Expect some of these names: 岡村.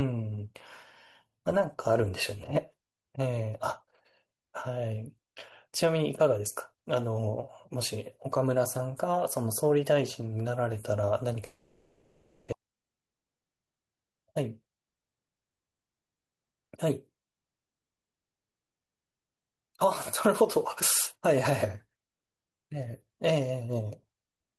ん。まあなんかあるんでしょうね。ええ、あ、はい。ちなみにいかがですかあの、もし岡村さんがその総理大臣になられたら何かはい。はい。あ、なるほど。はいはいはい。ええ、ええ、ええ、え